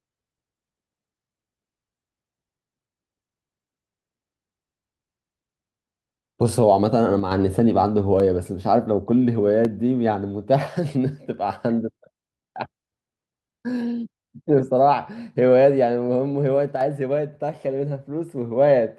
بص هو عامة أنا مع إن الإنسان يبقى عنده هواية بس مش عارف لو كل الهوايات دي يعني متاحة إن تبقى عنده بصراحة هوايات يعني المهم هواية أنت عايز هواية تدخل منها فلوس وهواية